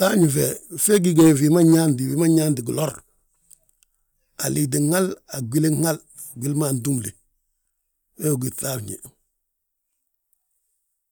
fŧafñi fe, fe gí ge fi ma nyaanti, wi ma nyaanti gilor, a liitin hal, a gwilin hal, gwili ma antúmle, wee wi gí fŧafñe.